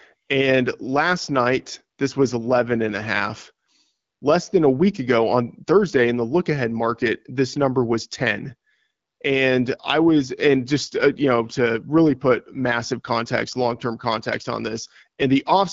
And last night, this was 11 and a half. Less than a week ago on Thursday in the look ahead market, this number was 10. And I was, and just, uh, you know, to really put massive context, long term context on this, in the